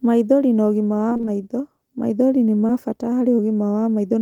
Maithori na ũgima wa maitho:maithori nĩ ma bata harĩ ũgima wa maitho